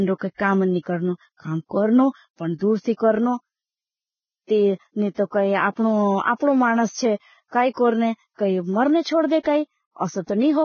काम नी। करनो काम करनो पण दूर सी करनो नी तो कही आपनो मानस छे काई करने कही मरने छोड़ दे काई असा तो नी हो।